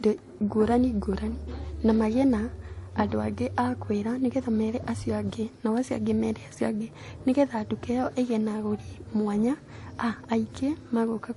indo ngũrani ngũrani na magĩe na andũ angĩ a kwĩra nĩ getha meere acio angĩ, nao acio angĩ meere acio angĩ, nĩ getha nduka ĩyo ĩgĩe na agũri mwanya aingĩ megũka